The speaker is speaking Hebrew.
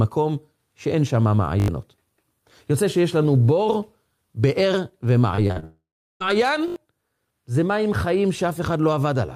במקום שאין שם מעיינות. יוצא שיש לנו בור, באר ומעיין. המעיין זה מים חיים שאף אחד לא עבד עליו.